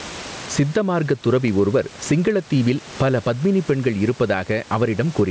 சித்த மார்க்க துறவி ஒருவர் சிங்களத் தீவில் பல பத்மினி பெண்கள் இருப்பதாக அவரிடம்